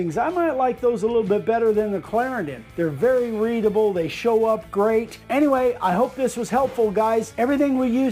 things. I might like those a little bit better than the Clarendon. They're very readable. They show up great. Anyway, I hope this was helpful, guys. Everything we use